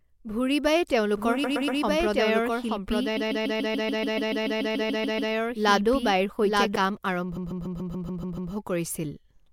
ভূৰী বাঈয়ে তেওঁলোকৰ সম্প্ৰদায়ৰ শিল্পী লাডো বাঈৰ সৈতে কাম আৰম্ভ কৰিছিল।